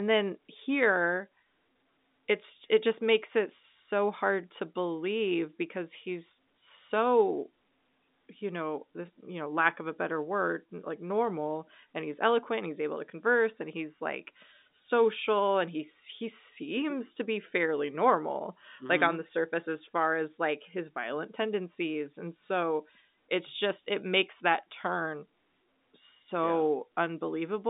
then here it's it just makes it so hard to believe because he's so you know this you know lack of a better word like normal and he's eloquent and he's able to converse and he's like social and he's he seems to be fairly normal mm-hmm. like on mm-hmm. the surface as far as like his violent tendencies and so it's just it makes that turn so yeah. unbelievable.